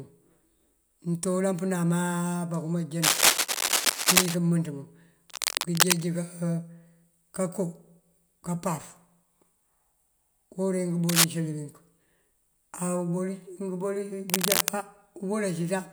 Mëntolan pënamaa angankëma jënţ mëlik mëmënţum kënjeej kanko kapaf. Uwora uwí ngëbol cëli ngun abujá ngëbol ací ţañ